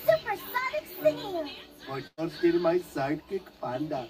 supersonic singing. But you're still my sidekick, Panda. And